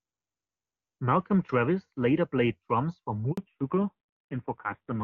Malcolm Travis later played drums for Mould's Sugar, and for Kustomized.